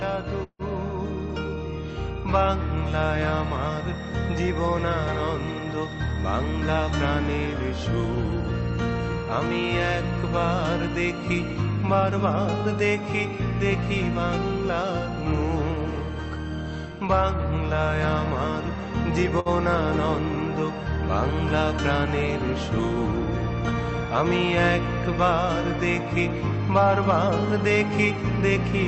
বাংলায় আমার জীবন আনন্দ বাংলা প্রাণের আমি একবার দেখি বারবার দেখি দেখি বাংলা বাংলায় আমার জীবনানন্দ বাংলা প্রাণের সুখ আমি একবার দেখি বারবার দেখি দেখি